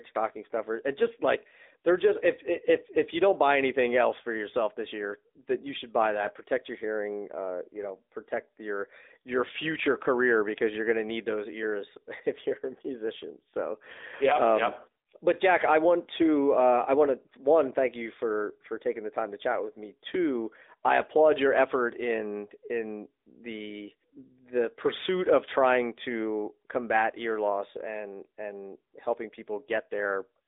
stocking stuffer. And just like they're just if if if you don't buy anything else for yourself this year, that you should buy that. Protect your hearing, uh, you know, protect your your future career because you're going to need those ears if you're a musician. So, yeah, um, yeah but Jack, I want to uh, I want to one thank you for for taking the time to chat with me. Two, I applaud your effort in in the the pursuit of trying to combat ear loss and and helping people get there